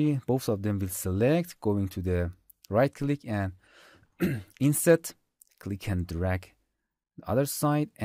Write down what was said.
both of them will select, going to the right click and insert, click and drag the other side